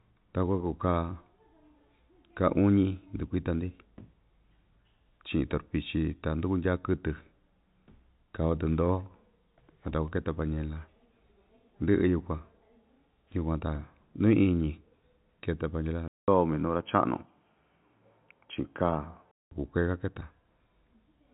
takua kaa ka uñi ndukuita‑ndi chiꞌin torpichi ta ndukundya kɨtɨ kava‑tɨ ndoo ta kua keta pañela ndɨꞌɨ yukuan yukuan ta nuu iñi keta pañela ndoo minuu ra‑chaꞌnu chiꞌin kaa tuku kuee‑ka keta